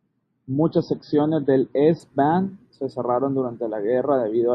Muchas secciones del S-Bahn se cerraron durante la guerra debido a